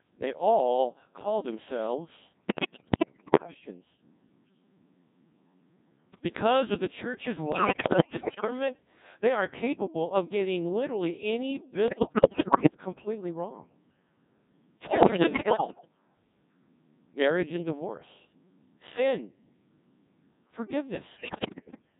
they all call themselves Christians. Because of the church's lack of discernment, they are capable of getting literally any biblical truth completely wrong. Heaven and hell, marriage and divorce, sin, forgiveness.